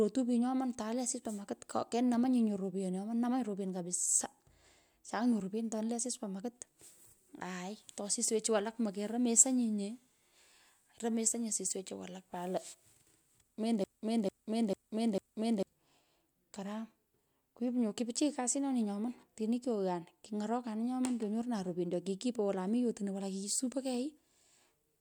pich nyoman, atae le asis po makit, kenamunyi nyu ropiyen nyoman, inamanyi nyu ropyen kabisaa. Chang nyu repyenu toni le asis po makit, aai, to osiswechu alaka. mokeremosonyinye, romesonyi osiswech walak pat, mendo karam. Kwip nyu, ki puchiy kasinon, nyoman tini kyoghan, king'orokanin nyoman kyonyoruran ropiyen cho ki kipoi wola kimii yotno wolai kikisupo kei,